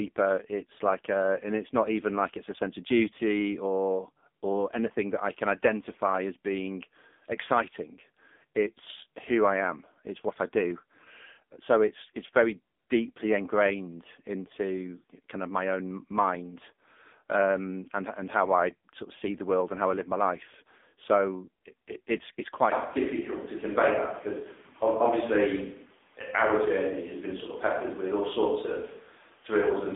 deeper. It's like, a, uh, and it's not even like it's a sense of duty or or anything that I can identify as being exciting. It's who I am. It's what I do. So it's it's very deeply ingrained into kind of my own mind um, and and how I sort of see the world and how I live my life. So it's it's quite difficult to convey that because obviously our journey has been sort of peppered with all sorts of thrills and